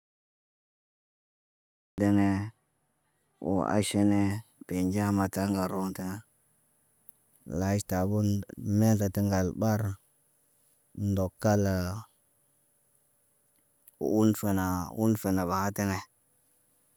khadanee woo aʃe ne ge nɟaa mata ŋgar roon tə na. Laaʃ tabon medetən ŋgal ɓar, ndokal, u un fenaa, unfene bahatane.